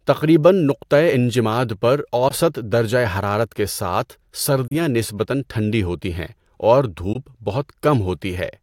تقریباً نقطہ انجماد پر اوسط درجہ حرارت کے ساتھ سردیاں نسبتاً ٹھنڈی ہوتی ہیں اور دھوپ بہت کم ہوتی ہے۔